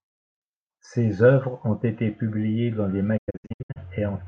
Ses œuvres ont été publiées dans des magazines et en